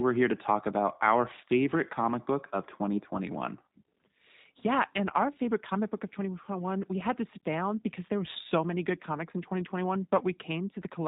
we're here to talk about our favorite comic book of 2021. Yeah, and our favorite comic book of 2021, we had to sit down because there were so many good comics in 2021, but we came to the